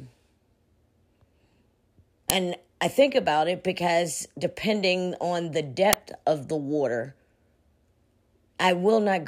And I think about it because depending on the depth of the water, I will not